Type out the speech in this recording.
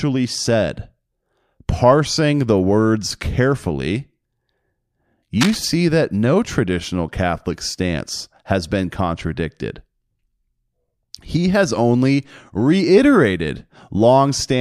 said, parsing the words carefully, you see that no traditional Catholic stance has been contradicted. He has only reiterated long standing